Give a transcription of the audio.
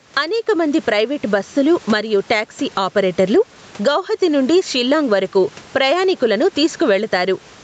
అనేక మంది ప్రైవేట్ బస్సులు మరియు టాక్సీ ఆపరేటర్లు గౌహతి నుండి షిల్లాంగ్ వరకు ప్రయాణీకులను తీసుకువెళతారు.